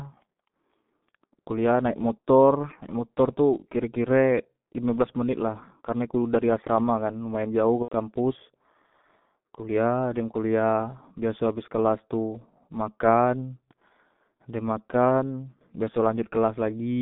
kuliah naek motor naek motor tu kire kire lime belas menitla karne ku dari asramakan lumayan jaoh kampus kuliah dem kuliah biaso abes kelas tu makan dem makan biaso lanjot kelas lagi